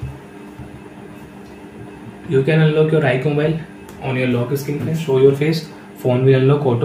you can unlock your iqoo mobile on your lock screen and show your face phone will unlock